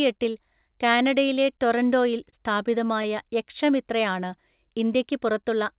കാനഡയിലെ ടൊറന്റോയിൽ സ്ഥാപിതമായ യക്ഷമിത്രയാണ് ഇന്ത്യയ്ക്ക് പുറത്തുള്ള